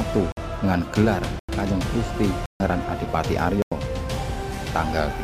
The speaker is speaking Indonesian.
dengan gelar Kanjeng Gusti Pangeran Adipati Aryo tanggal